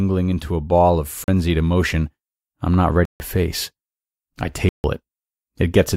mingling into a ball of frenzied emotion I'm not ready face. I table it. It gets